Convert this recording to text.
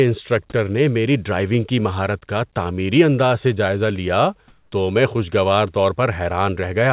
Instructor نے میری driving کی مہارت کا تعمیری انداز سے جائزہ لیا تو میں خوشگوار طور پر حیران رہ گیا۔